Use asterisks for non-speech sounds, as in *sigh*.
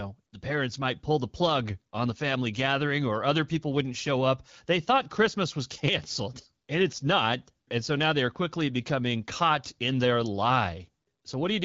know, the parents might pull the plug on the family gathering or other people wouldn't show up. They thought Christmas was *laughs* canceled, and it's not. And so now they're quickly becoming caught in their lie. So, what do you do